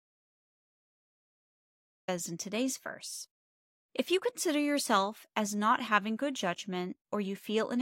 says in today's verse. If you consider yourself as not having good judgment or you feel